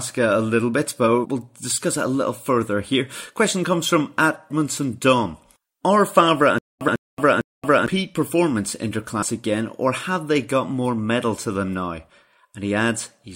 Klassiker a little bit, but we'll discuss it a little further here. Question comes from at Edmondson Dom. Are Favre and repeat performance in the Klassiker once again, or have they got more metal to them now? And he adds, he's